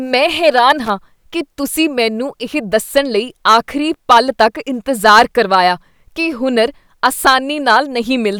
ਮੈਂ ਹੈਰਾਨ ਹਾਂ ਕੀ ਤੁਸੀਂ ਮੈਨੂੰ ਇਹ ਦੱਸਣ ਲਈ ਆਖ਼ਰੀ ਪਲ ਤੱਕ ਇੰਤਜ਼ਾਰ ਕਰਵਾਇਆ ਕੀ ਹੁਨਰ ਆਸਾਨੀ ਨਾਲ ਨਹੀਂ ਮਿਲਦੇ।